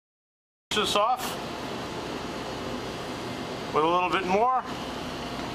this off with a little bit more.